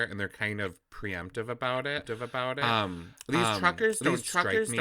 and they're kind of preemptive about it um, these truckers don't strike me